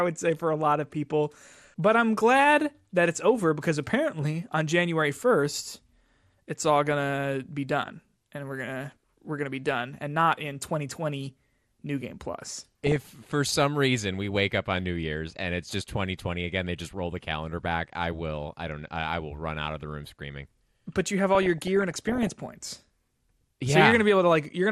would say, for a lot of people. But I'm glad that it's over because apparently on January 1st, it's all gonna be done. And we're gonna we're gonna be done. And not in 2020 New Game Plus. If for some reason we wake up on New Year's and it's just 2020 again, they just roll the calendar back. I will. I don't. I will run out of the room screaming. But you have all your gear and experience points. Yeah. So you're gonna be able to like you're gonna